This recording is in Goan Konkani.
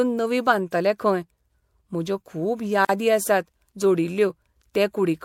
नवी बांदतले खंय. म्हज्यो खूब यादी आसात जोडिल्ल्यो ते कुडीकडेन!